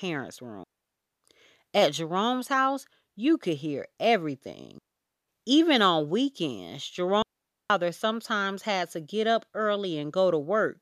parents' room. At Jerome's house, you could hear everything. Even on weekends, Jerome's father sometimes had to get up early and go to work,